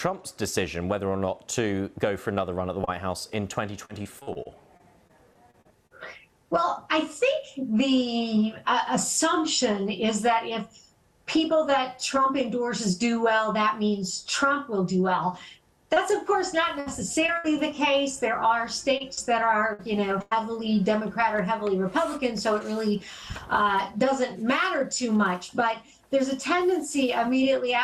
Trump's decision whether or not to go for another run at the White House in 2024? Well, I think the uh, assumption is that if people that Trump endorses do well, that means Trump will do well. That's of course not necessarily the case. There are states that are, you know, heavily Democrat or heavily Republican, so it really uh, doesn't matter too much. But there's a tendency immediately